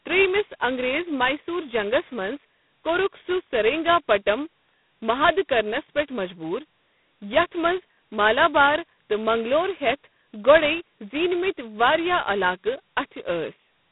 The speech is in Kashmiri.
ترٛیٚیمِس انگریز میٚسوٗر جنٛگس منٛز، کوٛرُکھ سہ سِرینٛگاپَٹم محادٕ كرنس پٮ۪ٹھ مَجبوٗر، یتھ منٛز مالابار تہٕ منٛگلور ہیتھ گۄڈے زیٖنِمٕتۍ واریاہ عٔلاقہٕ اَتھہٕ ٲسۍ۔